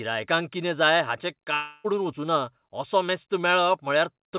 गिरायकांक कितें जाय हाचें कांयच पडून वचूना असो मस्त मेळप म्हळ्यार